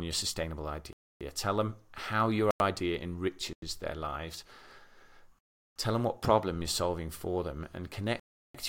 your sustainable idea, tell them how your idea enriches their lives Tell them what problem you're solving for them and connect